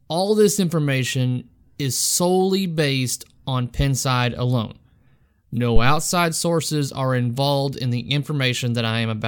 All this information is solely based on Pinside alone. No outside sources are involved in the information that I am